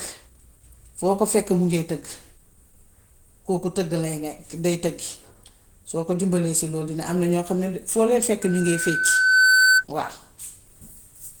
Foo ko fekk mu ngee tëgg, koo ku tëgg laay nekk, day tëggi. Soo ko dimbalee si loolu di, am na ñoo xam de foo leen fekk ñi ngee fecc waaw.